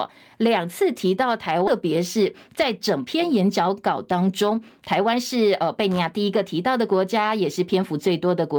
两次提到台湾，别是在整篇演讲稿当中，台湾是呃贝尼亚第一个提到的国家，也是篇幅最多的国